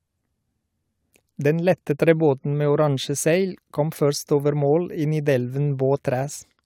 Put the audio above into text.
Den lette trebåten med oransje seil kom først over mål i Nidelven båtræs.